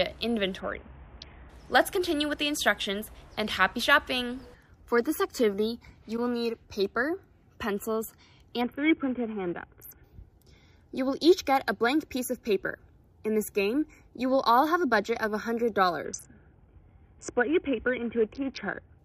inventory. Let's continue with the instructions and happy shopping! For this activity, you will need paper, pencils, and three printed handouts. You will each get a blank piece of paper. In this game, you will all have a budget of $100. Split your paper into a T-chart.